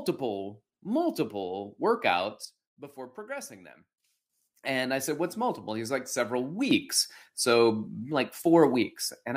multiple, multiple workouts before progressing them? And I said, What's multiple? He's like, Several weeks. So, like four weeks. And